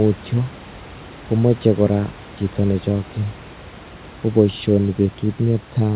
mutyo komache kora chito nechokchin koboisioni betut netai